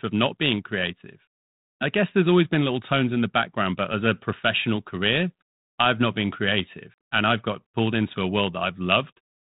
of not being creative. I guess there's always been little tones in the background, but as a professional career, I've not been creative and I've got pulled into a world that I've loved,